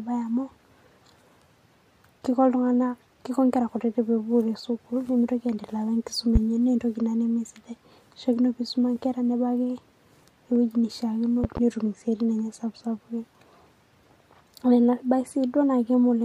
baye amu Kiko iltung'anak, Keiko Nkera kutitik metupuku Tesukuul nemitoki aisuma naa entoki Ina nemesidai. Keishiakino Enkera nebaiki ewueji neishaakino pee etum Esiatin Enye sapuki sapukin. Ore ena bae sii duo naa kegol oleng'